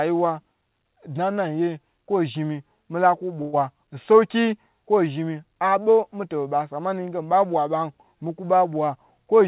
rayuwa dna nnayi ye kwo zhimi mila kwo bwa nsowokiyi, kwo zhimi abo nmito zhin nba sa maniyi ge mi ba bwa ba n miku ba bwa, kwo